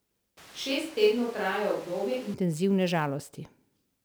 Šest tednov traja obdobje intenzivne žalosti.